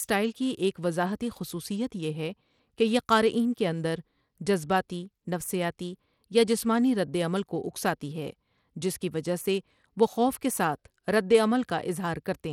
style کی ایک وضاحتی خصوصیت یہ ہے کہ یہ قارئین کے اندر جذباتی، نفسیاتی یا جسمانی ردعمل کو اکساتی ہے جس کی وجہ سے وہ خوف کے ساتھ ردعمل کا اظہار کرتے